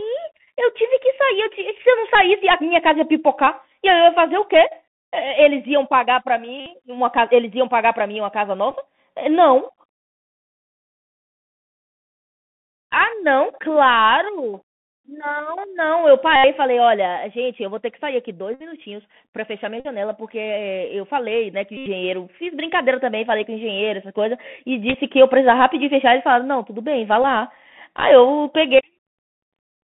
Eu tive que sair. Eu ti- Se eu não saísse, a minha casa ia pipocar. E aí eu ia fazer o quê? Eh, Eles iam pagar pra mim uma casa, eles iam pagar para mim uma casa nova? Eh, Não. Ah, não, claro. Não, não. Eu parei e falei, olha, gente, eu vou ter que sair aqui dois minutinhos pra fechar minha janela, porque eh, eu falei, né, que o engenheiro, fiz brincadeira também, falei com o engenheiro, essas coisas, e disse que eu precisava rapidinho fechar. Eles falaram, não, tudo bem, vá lá. Aí eu peguei